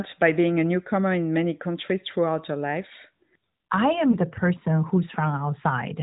by being a newcomer in many countries throughout her life. I am the person who's from outside,